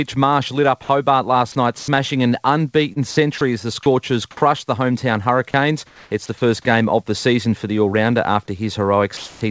Mitch Marsh lit up Hobart last night, smashing an unbeaten century as the Scorchers crushed the hometown Hurricanes. It's the first game of the season for the all-rounder after his heroics